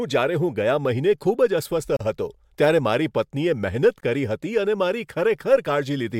જ્યારે હું ગયા મહિને ખૂબ જ અસ્વસ્થ હતો ત્યારે મારી પત્નીએ મહેનત કરી હતી અને મારી ખરેખર કાળજી લીધી